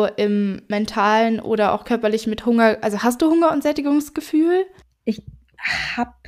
im mentalen oder auch körperlich mit Hunger, also hast du Hunger und Sättigungsgefühl? Ich habe